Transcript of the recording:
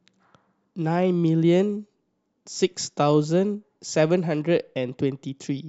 nine million six thousand seven hundred and twenty three